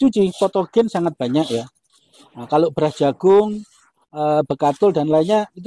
dicuci fotogen sangat banyak ya. Nah, kalau beras jagung, e, bekatul dan lainnya itu